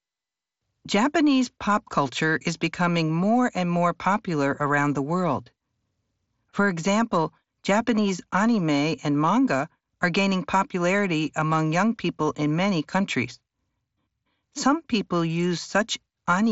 Japanese pop culture is becoming more and more popular around the world. For example, Japanese anime and manga are gaining popularity among young people in many countries. Some people use such